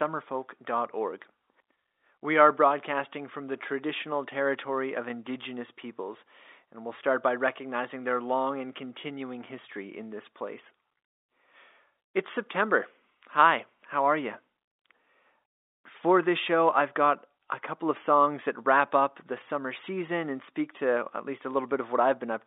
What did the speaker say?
summerfolk.org. We are broadcasting from the traditional territory of indigenous peoples, and we'll start by recognizing their long and continuing history in this place. It's September. Hi, how are you? For this show, I've got a couple of songs that wrap up the summer season and speak to at least a little bit of what I've been up